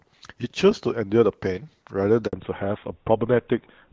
he chose to endure the pain rather than to have problematic